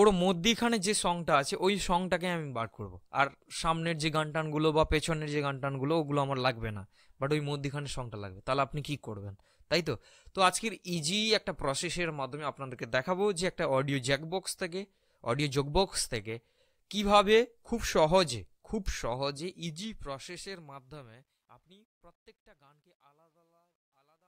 ওর মধ্যিখানে যে সংটা আছে ওই সংটাকে আমি বার করব আর সামনের যে গান টানগুলো বা পেছনের যে গান টানগুলো ওগুলো আমার লাগবে না বাট ওই মধ্যিখানে সংটা লাগবে তাহলে আপনি কি করবেন তাই তো তো আজকের ইজি একটা প্রসেসের মাধ্যমে আপনাদেরকে দেখাবো যে একটা অডিও জ্যাকবক্স থেকে অডিও জোকবক্স থেকে কিভাবে খুব সহজে খুব সহজে ইজি প্রসেসের মাধ্যমে আপনি প্রত্যেকটা গানকে আলাদা আলাদা আলাদা